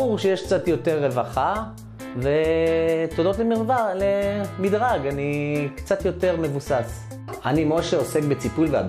ברור שיש קצת יותר רווחה, ותודות למרווח, למדרג, אני קצת יותר מבוסס. אני משה עוסק בציפול